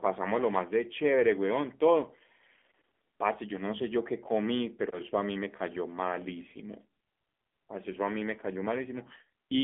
pasamos lo más de chévere, huevón, todo. Parce, yo no sé yo qué comí, pero eso a mí me cayó malísimo. Parce, eso a mí me cayó malísimo.